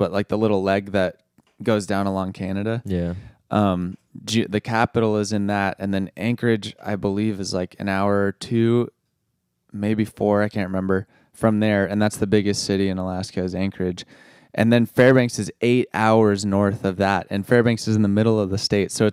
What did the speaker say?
but like the little leg that goes down along Canada. Yeah. Um, the capital is in that, and then Anchorage, I believe, is like an hour or two, maybe four. I can't remember from there, and that's the biggest city in Alaska is Anchorage. And then Fairbanks is eight hours north of that, and Fairbanks is in the middle of the state, so it's